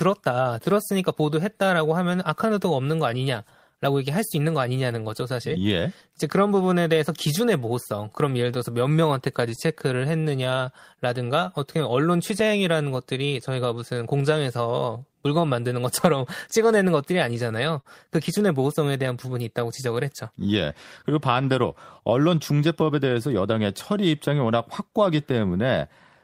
들었다. 들었으니까 보도했다라고 하면 은 악한 아, 의도가 없는 거 아니냐. 라고 이게 할 수 있는 거 아니냐는 거죠, 사실. 예. 이제 그런 부분에 대해서 기준의 모호성. 그럼 예를 들어서 몇 명한테까지 체크를 했느냐라든가 어떻게 언론 취재행위라는 것들이 저희가 무슨 공장에서 물건 만드는 것처럼 찍어내는 것들이 아니잖아요. 그 기준의 모호성에 대한 부분이 있다고 지적을 했죠. 예. 그리고 반대로 언론 중재법에 대해서 여당의 처리 입장이 워낙 확고하기 때문에